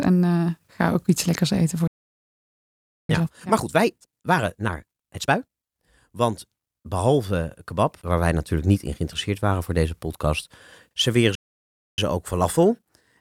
en eh, ga ook iets lekkers eten voor jezelf. Maar goed, wij waren naar het spui, want behalve kebab, waar wij natuurlijk niet in geïnteresseerd waren voor deze podcast, serveren ze ook falafel